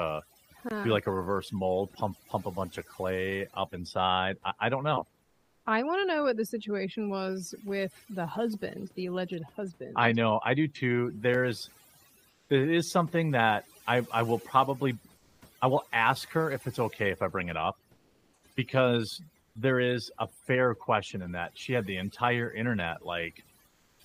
of huh. do like a reverse mold, pump pump a bunch of clay up inside. I, I don't know. I want to know what the situation was with the husband, the alleged husband. I know, I do too. There is there is something that I I will probably I will ask her if it's okay if I bring it up because there is a fair question in that she had the entire internet like,